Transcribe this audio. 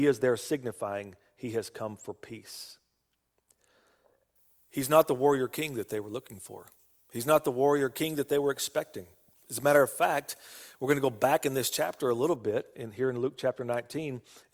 is there signifying he has come for peace. He's not the warrior king that they were looking for, he's not the warrior king that they were expecting. As a matter of fact, we're going to go back in this chapter a little bit, in here in Luke chapter 19,